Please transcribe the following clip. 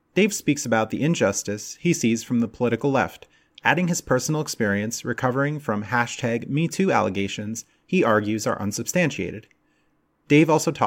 Dave speaks about the injustice he sees from the political left, adding his personal experience recovering from hashtag MeToo allegations he argues are unsubstantiated. Dave also